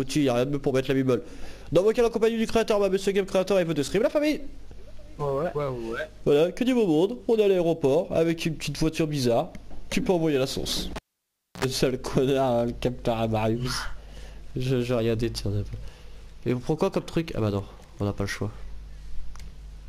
il n'y a rien de mieux pour mettre la bimole. Dans mon cas la compagnie du créateur, bah, monsieur Game Créateur il veut de stream la famille Ouais ouais Voilà, que du beau monde, on est à l'aéroport avec une petite voiture bizarre. Tu peux envoyer la sauce. sale connard, hein, le capteur à Marius. Je, je rien détire et vous prenez quoi comme truc Ah bah non, on n'a pas le choix.